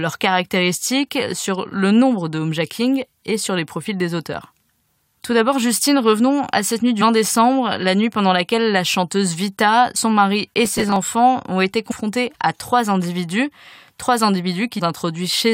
leurs caractéristiques, sur le nombre de homejacking et sur les profils des auteurs. Tout d'abord, Justine, revenons à cette nuit du 20 décembre, la nuit pendant laquelle la chanteuse Vita, son mari et ses enfants ont été confrontés à trois individus, trois individus qui introduits chez